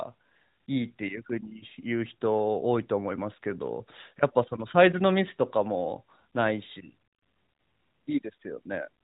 いいっていうふうに言う人多いと思いますけど、やっぱそのサイズのミスとかもないし、いいですよね。